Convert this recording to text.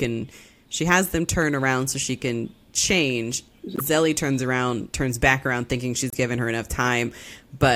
And she has them turn around so she can change. Zélie turns around, turns back around, thinking she's given her enough time,